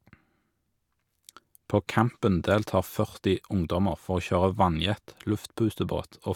På campen deltar 40 ungdommer for å kjøre vannjet, luftputebåt og